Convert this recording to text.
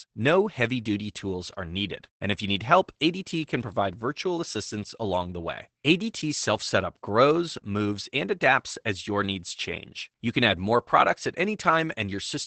No heavy duty tools are needed. And if you need help, ADT can provide virtual assistance along the way. ADT Self Setup grows, moves, and adapts as your needs change. You can add more products at any time, and your system